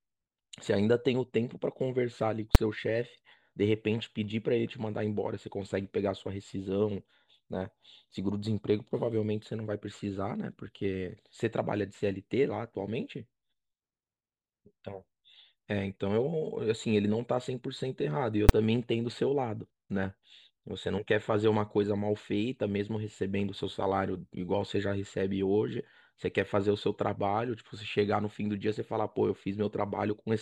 Você ainda tem o tempo para conversar ali com o seu chefe, de repente pedir para ele te mandar embora, você consegue pegar a sua rescisão, né? Seguro-desemprego provavelmente você não vai precisar, né? Porque você trabalha de CLT lá atualmente? Então, é, então eu, assim, ele não tá 100% errado, e eu também entendo o seu lado, né? Você não quer fazer uma coisa mal feita, mesmo recebendo o seu salário igual você já recebe hoje. Você quer fazer o seu trabalho, tipo, você chegar no fim do dia, você falar, pô, eu fiz meu trabalho com